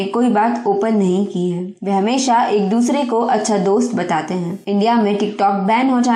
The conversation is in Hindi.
कोई बात ओपन नहीं की है वे हमेशा एक दूसरे को अच्छा दोस्त बताते हैं इंडिया में टिकटॉक बैन हो